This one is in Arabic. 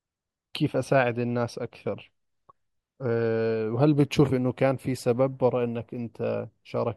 كيف أساعد الناس أكثر آه، وهل بتشوف إنه كان في سبب وراء إنك أنت شاركت؟